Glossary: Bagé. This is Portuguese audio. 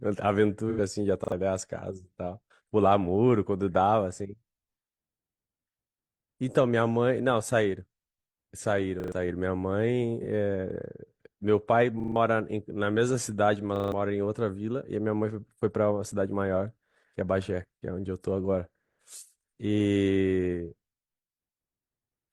a aventura, assim, de atalhar as casas e tal. Pular muro quando dava, assim. Então, minha mãe... Não, saíram. Saíram, saíram. Minha mãe... eh, Meu pai mora em- na mesma cidade, mas mora em outra vila. E a minha mãe foi, foi para uma cidade maior, que é Bagé, que é onde eu tô agora. E...